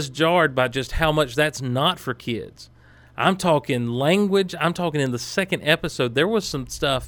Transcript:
jarred by just how much that's not for kids. I'm talking language. I'm talking in the second episode. There was some stuff.